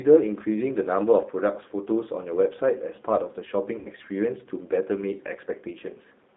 increasing the number of product photos on your website as part of the shopping experience to better meet expectations